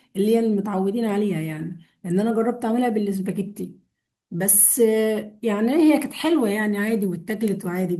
اللي هي المتعودين عليها يعني لان انا جربت اعملها بالسباكيتي بس آه، يعني هي كانت حلوه يعني عادي واتاكلت وعادي